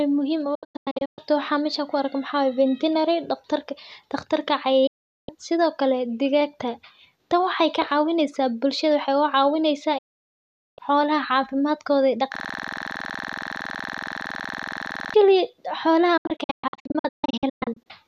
muhiim ogu tahay maxaa waye xolaha cafimadkodlodha dadka marki ee cafimaad helan